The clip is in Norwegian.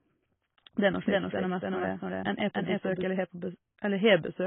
Det er nå slik, det er nå mest når det er en er på besøk eller har på bes eller har